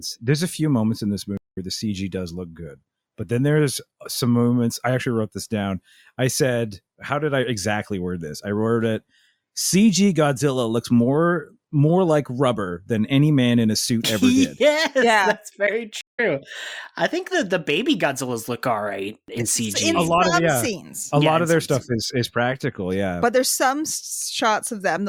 There's a few moments in this movie where the CG does look good. But then there's uh, some moments. I actually wrote this down. I said, how did I exactly word this? I wrote it CG Godzilla looks more more like rubber than any man in a suit ever did. yes, yeah. that's very true. I think that the baby Godzilla's look all right in CG. In a lot of yeah, scenes. A yeah, lot of their scenes. stuff is is practical, yeah. But there's some shots of them